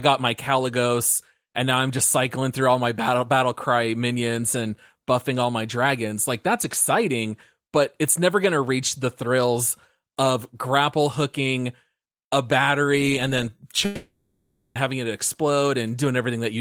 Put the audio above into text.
got my Kalecgos and now I'm just cycling through all my battle battle cry minions and buffing all my dragons. Like that's exciting, but it's never going to reach the thrills of grapple hooking a battery and then chucking having it explode and doing everything that you